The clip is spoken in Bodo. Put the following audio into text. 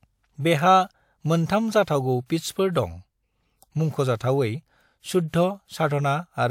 बेहा मोनथाम जाथावगौ पिटसफोर दं, मुंख'जाथावयै शुद्ध, साधना